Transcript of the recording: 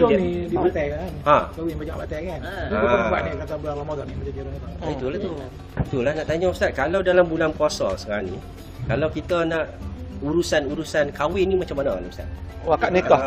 Ni di ah. batai kan. Ha. Kahwin banyak batai kan. Ha. Ha. Ha. Ha. Ha. Ha. Ha. Ha. Itulah tu. Itulah nak tanya ustaz, kalau dalam bulan puasa sekarang ni, kalau kita nak urusan-urusan kahwin ni macam mana ustaz? Oh, akad nikah.